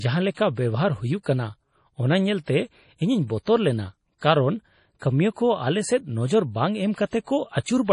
ᱡᱟᱦᱟᱸ ᱞᱮᱠᱟ ᱵᱮᱣᱦᱟᱨ ᱦᱩᱭᱩᱜ ᱠᱟᱱᱟ ᱚᱱᱟ ᱧᱮᱞᱛᱮ ᱤᱧᱤᱧ ᱵᱚᱛᱚᱨ ᱞᱮᱱᱟ ᱠᱟᱨᱚᱱ ᱠᱟᱹᱢᱤᱭᱟᱹ ᱠᱚ ᱟᱞᱮ ᱥᱮᱫ ᱱᱚᱡᱚᱨ ᱵᱟᱝ ᱮᱢ ᱠᱟᱛᱮ ᱠᱚ ᱟᱹᱪᱩᱨ